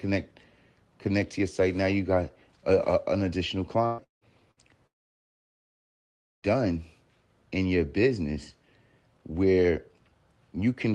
connect connect to your site. Now you got a, a, an additional client. done in your business where you can